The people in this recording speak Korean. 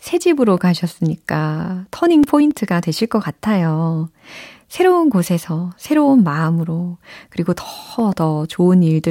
새 집으로 가셨으니까 터닝 포인트가 되실 것 같아요. 새로운 곳에서 새로운 마음으로 그리고 더더 더 좋은 일들로